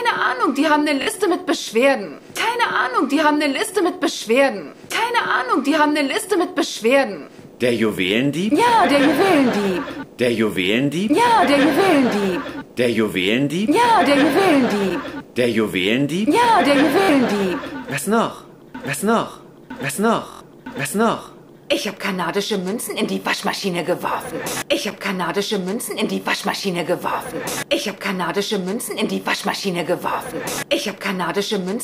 Ahnung, die haben eine Liste mit Beschwerden. Keine Ahnung, die haben eine Liste mit Beschwerden. Keine Ahnung, die haben eine Liste mit mit Beschwerden. Der Juwelendieb? Ja, der Juwelendieb. Der Juwelendieb? Ja, der Juwelendieb. Der Juwelendieb? Ja, der Juwelendieb. Der Juwelendieb? Ja, der Juwelendieb. Was noch? Was noch? Was noch? Was noch? Ich habe kanadische Münzen in die Waschmaschine geworfen. Ich habe kanadische Münzen in die Waschmaschine geworfen. Ich habe kanadische Münzen in die Waschmaschine geworfen. Ich habe kanadische Münzen